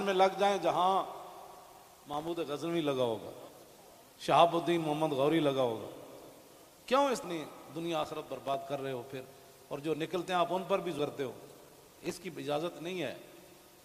میں لگ جائیں جہاں محمود غزنوی لگا ہوگا شہاب الدین محمد غوری لگا ہوگا کیوں اس اپنی دنیا آخرت برباد کر رہے ہو پھر اور جو نکلتے ہیں آپ ان پر بھی کرتے ہو اس کی اجازت نہیں ہے